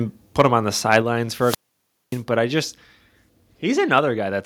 put him on the sidelines for but I just He's another guy that's